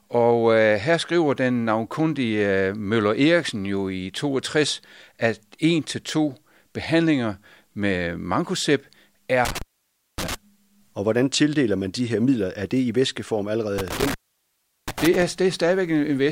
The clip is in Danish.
Og øh, her skriver den navnkundige øh, Møller Eriksen jo i 62, at en til to behandlinger med Mankusep er Og hvordan tildeler man de her midler? Er det i væskeform allerede er, det er stadigvæk en, en